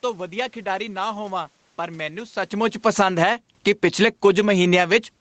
ਤੋਂ ਵਧੀਆ ਖਿਡਾਰੀ ਨਾ ਹੋਵਾਂ ਪਰ ਮੈਨੂੰ ਸੱਚਮੁੱਚ ਪਸੰਦ ਹੈ ਕਿ ਪਿਛਲੇ ਕੁੱਝ ਮਹੀਨਿਆਂ ਵਿੱਚ ਮੈਂ